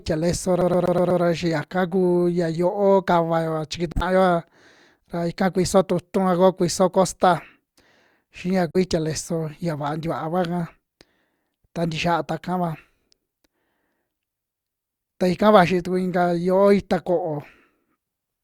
tia leso ra xa yaka kuu ya yo'ó kavaoa chiktaoa raa ika kuiso tu'utu a ko kuiso kosta xiya kuu itia leso ya vaa ntikua kua ika, ta ntixia tuakava. T aika vaxi tuku inka yo'ó ita ko'ó